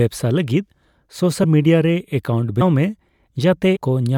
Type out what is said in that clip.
ᱵᱮᱵᱥᱟ ᱞᱟᱹᱜᱤᱫ social media ᱨᱮ ᱮᱠᱟᱣᱩᱱᱴ ᱵᱮᱱᱟᱣ ᱢᱮ ᱡᱟᱛᱮ ᱠᱚ ᱧᱟᱢ